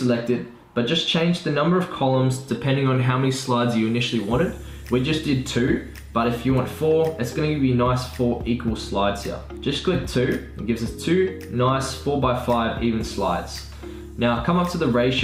pre-selected, but just change the number of columns depending on how many slides you initially wanted. We just did two, but if you want four, it's gonna give you nice four equal slides here. Just click two, it gives us two nice four by five even slides. Now come up to the ratio